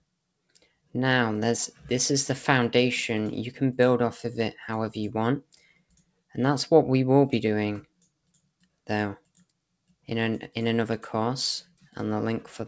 Now, there's this is the foundation. You can build off of it however you want. And that's what we will be doing, though, in, an, in another course. And the link for